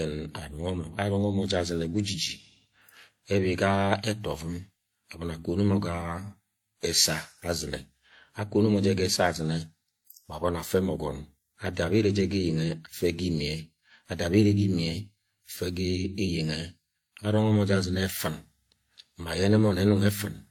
dem annonge mo arongo mo se azime ga uji ji, ebi ga eto ovum aboni akono mo ga esa azine a kono mo je gu esa ozine ma aboni afe mo ogon ada be ere je gu eyeng-e-afe ga wmm a du be ere ga umne afe ga eyeng ye arongo mo je azine effn ma ayene mo ne enung eftn,